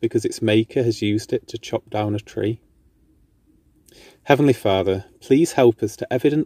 because its maker has used it to chop down a tree? Heavenly Father, please help us to evidence